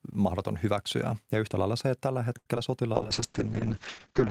mahdoton hyväksyä. Ja yhtä lailla se, että tällä hetkellä sotilaallisesti, niin kyllähän